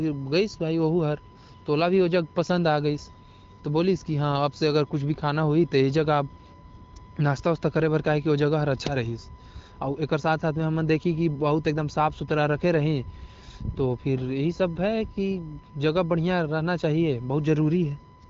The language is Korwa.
ले जाथों।